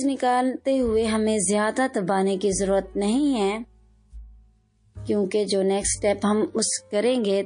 निकालते हुए हमें ज़्यादा दबाने की ज़रूरत नहीं है क्योंकि जो नेक्स्ट स्टेप हम उस करेंगे